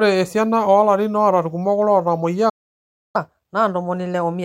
Ore esiana oolarin oota ilkumok loontamoyia naa ntomoni ile omiet.